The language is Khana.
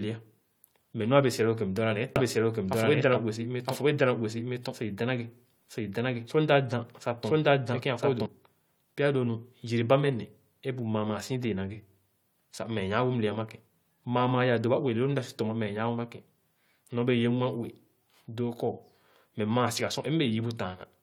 lẽ-a, meh nu ãbẽẽ sira lõ kẽ meh dɔɔna nẽ é tàp; afɔp è dana lõ ue sah i mme tɔ̃ sa i dãnã ghé Sar mda dã sah tɔɔn é kẽn akɔdo pya lõ nu yereba meh ne é bu mãã mãã si dẽẽ na ghe sah mme nya wõ é mle ãmã kè. Maa maa ye ãdõba he le lõõ nu mda su tormà mme nya-wõ ãmã kè nɔr bẽẽ ye mue-ne dõõ kɔ meh mãã siga sor é mbẽẽ yiibu tããghan